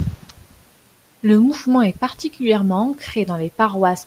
Le mouvement est particulièrement ancré dans les paroisses